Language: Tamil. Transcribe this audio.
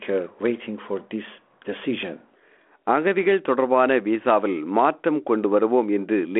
seeker waiting for this decision. அகதிகள் தொடர்பான விசாவில் மாற்றம் கொண்டு வருவோம் என்று